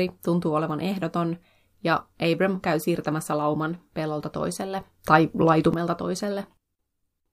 tuntuu olevan ehdoton – ja Abram käy siirtämässä lauman pellolta toiselle tai laitumelta toiselle.